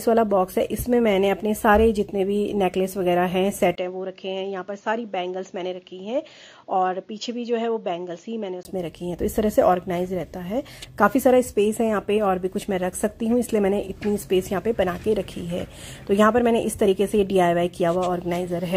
वाला बॉक्स है इसमें मैंने अपने सारे जितने भी नेकलेस वगैरह हैं सेट है वो रखे हैं यहाँ पर सारी बैंगल्स मैंने रखी है और पीछे भी जो है वो बैंगल्स ही मैंने उसमें रखी है तो इस तरह से ऑर्गेनाइज रहता है काफ़ी सारा स्पेस है यहाँ पे और भी कुछ मैं रख सकती हूँ इसलिए मैंने इतनी स्पेस यहाँ पे बना के रखी है तो यहाँ पर मैंने इस तरीके से ये डी किया हुआ ऑर्गेनाइज़र